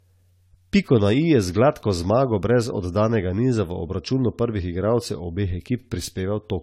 Piko na i je z gladko zmago brez oddanega niza v obračunu prvih igralcev obeh ekip prispeval